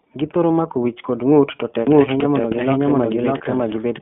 Githoro mako wich kod ng`ut to tek ahinya mondo gilokre magibed kansa.